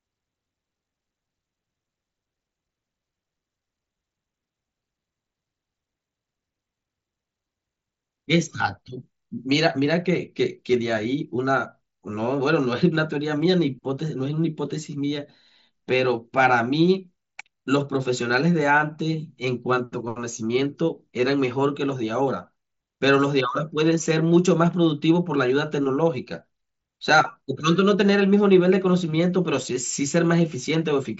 Exacto. Mira, mira que, que, que de ahí una, no, bueno, no es una teoría mía, ni hipótesis, no es una hipótesis mía, pero para mí Los profesionales de antes, en cuanto a conocimiento, eran mejor que los de ahora, pero los de ahora pueden ser mucho más productivos por la ayuda tecnológica. O sea, de pronto no tener el mismo nivel de conocimiento, pero sí, sí ser más eficientes o